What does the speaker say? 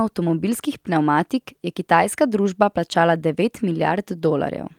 avtomobilskih pnevmatik je kitajska družba plačala devet milijard dolarjev.